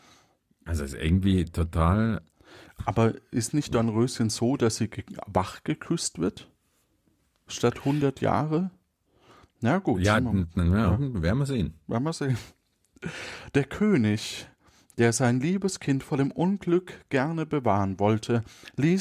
Also ist irgendwie total. Aber ist nicht Dornröschen so, dass sie wach geküsst wird? Statt 100 Jahre? Na gut. Ja, wir. ja, werden wir sehen. Werden wir sehen. Der König, der sein liebes Kind vor dem Unglück gerne bewahren wollte, ließ